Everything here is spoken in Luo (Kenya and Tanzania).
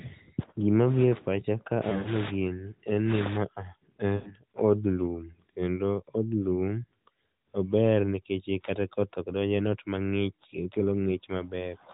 Gima biro e pacha ka aneno gini en ni maa, en od lum. Kendo od lum ober, nikech kata koth ok donj. En ot mang'ich. Okelo ng'ich maber.